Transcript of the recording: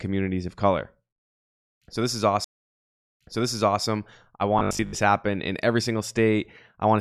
communities of color. So this is awesome. I want to see this happen in every single state. I want